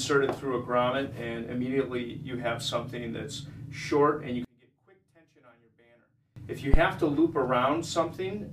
insert it through a grommet, and immediately you have something that's short and you can get quick tension on your banner. If you have to loop around something